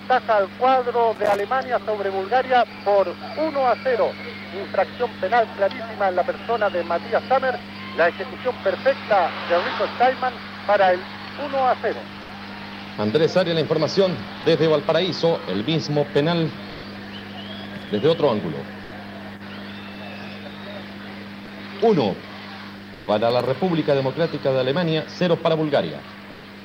ventaja al cuadro de Alemania sobre Bulgaria por 1 a 0. Infracción penal clarísima en la persona de Matías Samer, La ejecución perfecta de Rico Steinman para el 1 a 0. Andrés Aria, la información desde Valparaíso, el mismo penal desde otro ángulo. 1 para la República Democrática de Alemania, 0 para Bulgaria.